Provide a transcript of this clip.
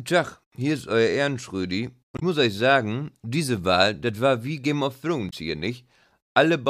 Tag, hier ist euer Ehrenschrödi. Und muss euch sagen, diese Wahl, das war wie Game of Thrones hier, nicht? Alle